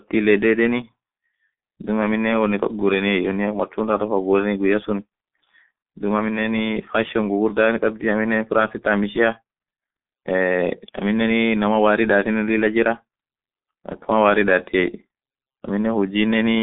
bast lady day yedheni dhubinen woni toko ghureni wonni akaaa matunda toko ghureni guyya suun dhub aminen passion ghughurdha khadhi france thaam ishia aminen inamaa warri dhathinen lila jira akamaa warii dhatiye aminen hujinen